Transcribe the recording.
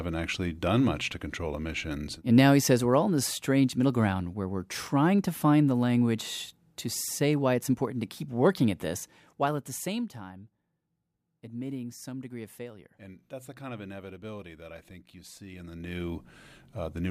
haven't actually done much to control emissions. And now he says we're all in this strange middle ground where we're trying to find the language to say why it's important to keep working at this, while at the same time, admitting some degree of failure. And that's the kind of inevitability that I think you see in the new. Uh, the new